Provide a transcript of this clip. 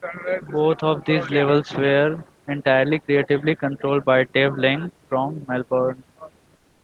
Both of these labels were entirely creatively controlled by Dave Laing, from Melbourne.